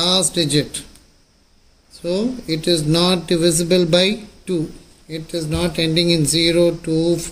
last digit. So it is not divisible by 2. It is not ending in 0, 2,